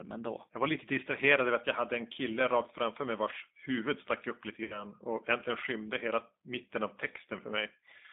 ändå. Jag var lite distraherad över att jag hade en kille rakt framför mig vars huvud stack upp lite grann och äntligen skymde hela mitten av texten för mig.